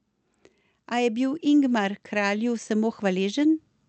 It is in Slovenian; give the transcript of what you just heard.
A je bil Ingmar kralju samo hvaležen.